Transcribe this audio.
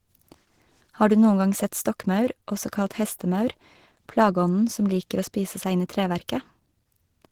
Har du noen gang sett stokkmaur, også kalt hestemaur, plageånden som liker å spise seg inn i treverket?